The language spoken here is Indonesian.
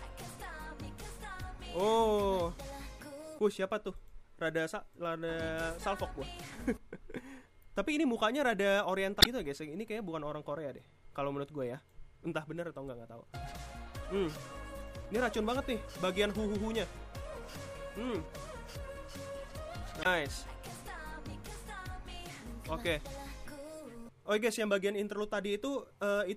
Oh. Uh, siapa tuh? Rada sa rada salfok gua. tapi ini mukanya rada oriental gitu ya guys. Ini kayaknya bukan orang Korea deh kalau menurut gue ya entah benar atau enggak nggak tahu hmm ini racun banget nih bagian huhuhunya hmm nice oke okay. Oke Oh guys, yang bagian interlude tadi itu uh, itu